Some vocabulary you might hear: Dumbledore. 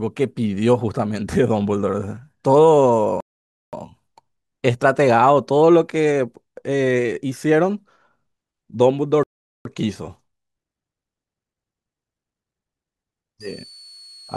que pidió justamente Dumbledore. Todo estrategado, todo lo que eh, hicieron, Dumbledore quiso. Sí, así mismo.